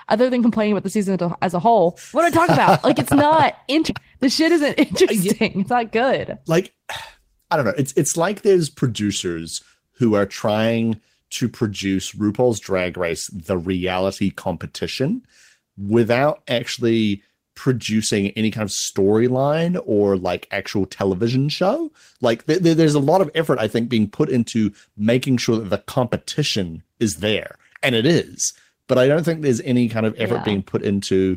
other than complaining about the season as a whole, what do I talk about? like, it's not interesting. The shit isn't uh, interesting. It's not good. Like, I don't know. It's it's like there's producers who are trying to produce RuPaul's Drag Race the reality competition without actually producing any kind of storyline or like actual television show. Like th- th- there's a lot of effort I think being put into making sure that the competition is there, and it is. But I don't think there's any kind of effort yeah. being put into